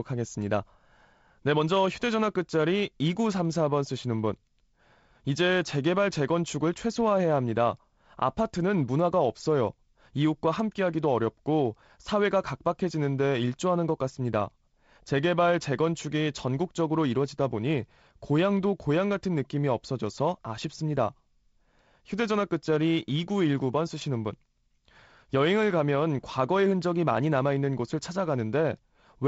하겠습니다. 네, 먼저 휴대전화 끝자리 2934번 쓰시는 분. 이제 재개발, 재건축을 최소화해야 합니다. 아파트는 문화가 없어요. 이웃과 함께하기도 어렵고 사회가 각박해지는데 일조하는 것 같습니다. 재개발, 재건축이 전국적으로 이루어지다 보니 고향도 고향 같은 느낌이 없어져서 아쉽습니다. 휴대전화 끝자리 2919번 쓰시는 분. 여행을 가면 과거의 흔적이 많이 남아있는 곳을 찾아가는데